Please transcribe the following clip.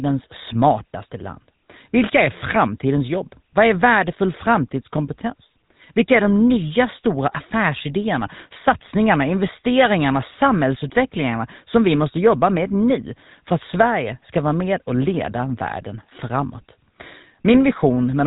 smartaste land. Vilka är framtidens jobb? Vad är värdefull framtidskompetens? Vilka är de nya stora affärsidéerna, satsningarna, investeringarna, samhällsutvecklingarna som vi måste jobba med nu för att Sverige ska vara med och leda världen framåt? Min vision med